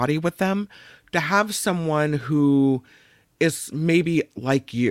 body with them, to have someone who is maybe like you,